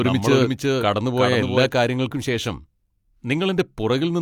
നമ്മൾ ഒരുമിച്ച് കടന്നുപോയ എല്ലാ കാര്യങ്ങൾക്കും ശേഷം നിങ്ങൾ എന്റെ പുറകിൽ